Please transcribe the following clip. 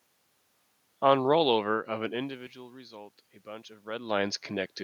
On rollover of an individual result a bunch of red lines connected